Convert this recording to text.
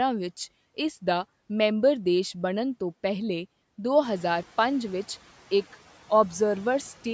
ਵਿੱਚ ਇਸ ਦਾ ਮੈਂਬਰ ਦੇਸ਼ ਬਣਨ ਤੋਂ ਪਹਿਲੇ ਦੋ ਹਜ਼ਾਰ ਪੰਜ ਵਿੱਚ ਇੱਕ ਔਬਜ਼ਰਵਰ ਸਟੇਟ